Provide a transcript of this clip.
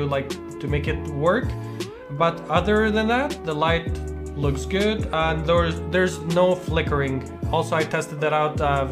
like to make it work. But other than that, the light looks good and there's, there's no flickering. Also, I tested that out uh,